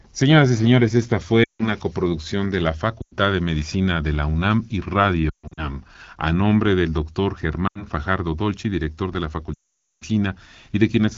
Señoras y señores, esta fue coproducción de la Facultad de Medicina de la UNAM y Radio UNAM, a nombre del doctor Germán Fajardo Dolci, director de la Facultad Medicina, y de quienes